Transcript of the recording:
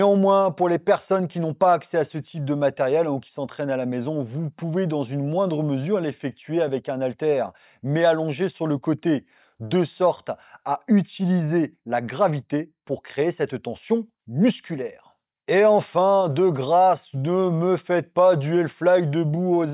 Néanmoins, pour les personnes qui n'ont pas accès à ce type de matériel ou qui s'entraînent à la maison, vous pouvez dans une moindre mesure l'effectuer avec un halter, mais allongé sur le côté, de sorte à utiliser la gravité pour créer cette tension musculaire. Et enfin, de grâce, ne me faites pas du fly debout aux